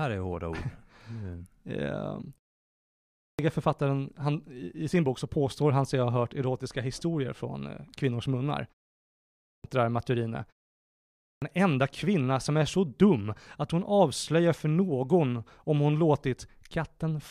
här är hårda ord. Mm. Eh, manliga författaren, han, i sin bok så påstår han sig ha hört erotiska historier från eh, kvinnors munnar. kontrar Maturine, det en enda kvinna som är så dum att hon avslöjar för någon om hon låtit katten